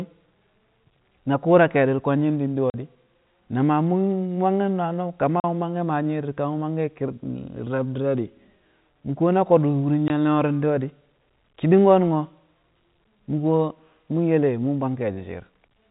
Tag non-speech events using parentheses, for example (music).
di̱ na ku̱u̱ra ke̱e̱di̱ kwangshi̱n di̱ diwo di̱ na ma mu̱ mangke̱ ma (unintelligible) ka mu̱ mangke̱ maa nyi̱i̱di̱r di̱ ka mu̱ mangke̱ ki̱r re̱b di̱re̱ di̱ mu̱ kuwo na ko̱du̱ wu̱ri̱l Nyanne̱ wo̱ro̱ diwe̱ di̱ ki̱ni̱ng ko̱ mu̱ kuwo mu̱ yele mu̱ bwang ke̱e̱shi̱ shi̱i̱r